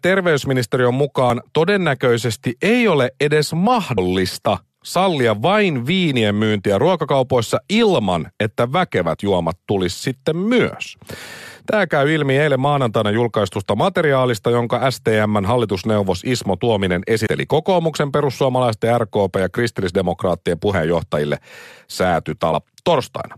terveysministeriön mukaan todennäköisesti ei ole edes mahdollista sallia vain viinien myyntiä ruokakaupoissa ilman, että väkevät juomat tulisi sitten myös. Tämä käy ilmi eilen maanantaina julkaistusta materiaalista, jonka STMn hallitusneuvos Ismo Tuominen esitteli kokoomuksen, perussuomalaisten, RKP ja kristillisdemokraattien puheenjohtajille säätytalolla torstaina.